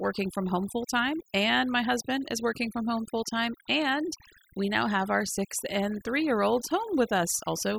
working from home full time, and my husband is working from home full time, and we now have our six and three year olds home with us also